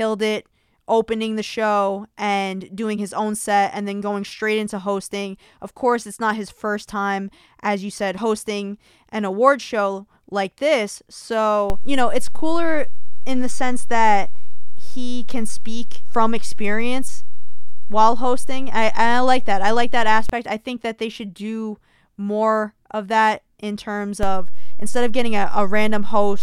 killed it opening the show and doing his own set and then going straight into hosting. Of course, it's not his first time, as you said, hosting an award show like this. So, you know, it's cooler in the sense that he can speak from experience while hosting. I, I like that. I like that aspect. I think that they should do more of that in terms of instead of getting a, a random host